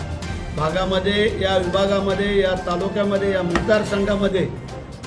भागामध्ये या विभागामध्ये या तालुक्यामध्ये या मतदारसंघामध्ये